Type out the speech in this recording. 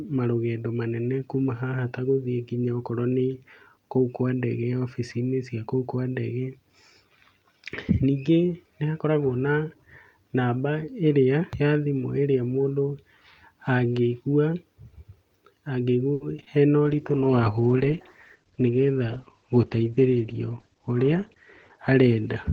marũgendo manene kuuma haha tagũthiĩ okorwo nĩ kũu kwa ndege, wabici-inĩ cia kũu kwa ndege, ningĩ nĩ kahoragwo na namba ĩrĩa ya thimũ ĩrĩa mũndũ angĩigua hena ũritũ no ahũre, nĩgetha gũteithĩrĩrio ũrĩa arenda.